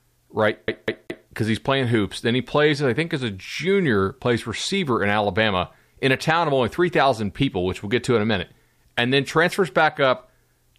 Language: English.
right? Because he's playing hoops. Then he plays, I think, as a junior, plays receiver in Alabama in a town of only 3,000 people, which we'll get to in a minute, and then transfers back up